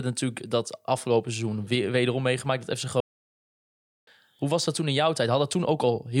natuurlijk dat afgelopen seizoen wederom meegemaakt dat FC Groningen Hoe was dat toen in jouw tijd? Had dat toen ook al heel